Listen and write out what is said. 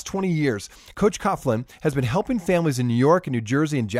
20 years, Coach Coughlin has been helping families in New York and New Jersey and